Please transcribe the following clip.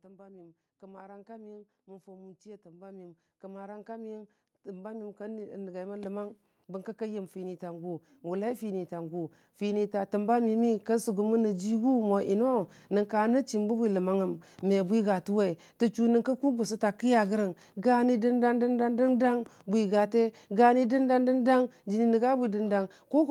faʊ mən chii a təmba məyəm. Kmmarəngka məyəng təmba məyəm ka nəngaimən ləmang bərki kənyəm fiini təngʊ, nwʊlai fiini təngʊ? Fiini ta təmba məyəmmakən sʊgʊmən rə jiigʊ mo yino, nənkanənə chiimbə bwiləmangəm me bwigatəwe, tə chʊʊ nyəra rəkʊ gʊsʊta kiya grəng, gani dəndany dəndang bwigate, gani dəndang dəndang jiini nyəbwi dən dang, ku